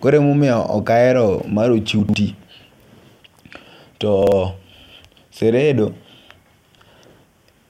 Koremomiyo ok ahero mar ochuti .To seredo